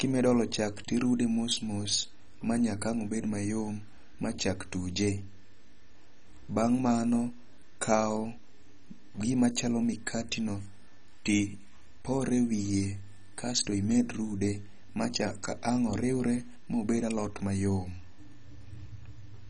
Kakimedo olo chak ti rude mos mos ma nyaka ang' obed mayom ma chak tuje. Bang' mano kaw gima chalo mikati no ti ipor e wiye kasto imed rude ma nyaka ang' oriwre mobed alot mayom.